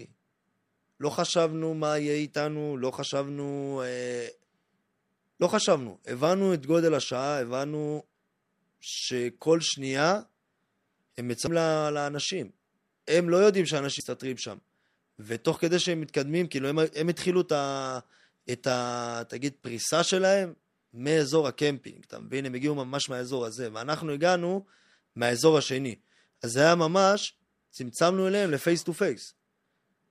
לא חשבנו מה יהיה איתנו, לא חשבנו... אה, לא חשבנו. הבנו את גודל השעה, הבנו שכל שנייה הם מצמצמים לאנשים. הם לא יודעים שאנשים מסתתרים שם. ותוך כדי שהם מתקדמים, כאילו הם, הם התחילו את ה... את ה... תגיד, פריסה שלהם מאזור הקמפינג, אתה מבין? הם הגיעו ממש מהאזור הזה, ואנחנו הגענו מהאזור השני. אז זה היה ממש צמצמנו אליהם לפייס טו פייס.